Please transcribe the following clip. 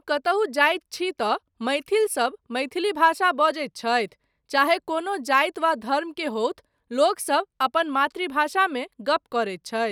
कतहुँ जाइत छी तँ मैथिलसब मैथिली भाषा बजैत छथि, चाहे कोनो जाति वा धर्म केँ होथु, लोकसब अपन मातृभाषामे गप करैत छथि।